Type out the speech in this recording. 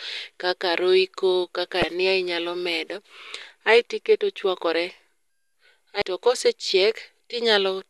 kaka royco, kaka dania inyalo medo. Aito iketo ochwakore. Aito kosechiek tinyalo